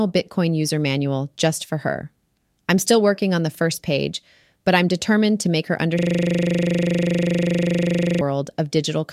Bitcoin user manual just for her. I'm still working on the first page, but I'm determined to make her understand world of digital